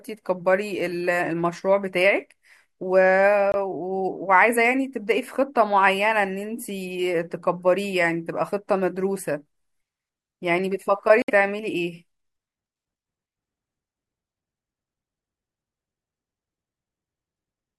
تكبري ال- المشروع بتاعك و... و... وعايزة يعني تبدأي في خطة معينة ان انت تكبريه يعني تبقى خطة مدروسة يعني بتفكري تعملي ايه؟